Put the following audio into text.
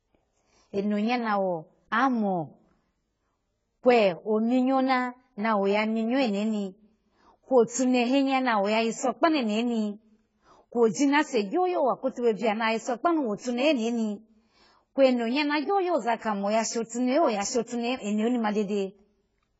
eno nya na wo amo kwe ominyo nya nawo ya minyo eno oni kwo otunehenya nawo ya yiso kpanu eno n kwo ji nase gyo yo wa kotu biyobiya noya yiso kpanu wotunehe eno ni kweno nya na gyo yoza kamo oya shotunehelo oya shotunehe enoni ma dede